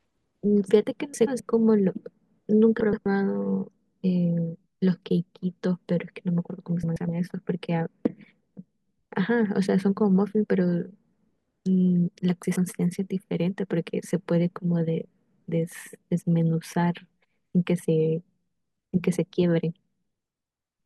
mm, fíjate que no sé cómo lo, nunca he probado eh, los quequitos, pero es que no me acuerdo cómo se llaman esos, porque, a- ajá, o sea, son como muffin, pero mm, la consistencia es diferente, porque se puede como de, des- desmenuzar sin que se, sin que se quiebre.